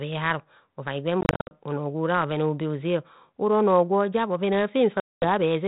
habhe hav ovai gwen ora onor gwora bhoven a'obe ozeo oro nor gwoja bhoven a'fen fa bhatar bheze